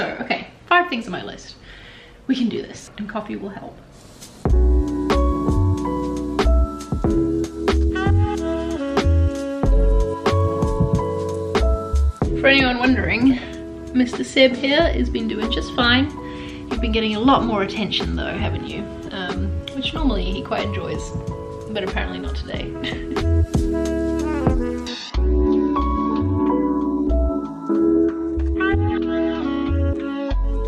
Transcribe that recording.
So okay five things on my list. We can do this and coffee will help. For anyone wondering, Mr. Seb here has been doing just fine. You've been getting a lot more attention though, haven't you? Um, which normally he quite enjoys, but apparently not today.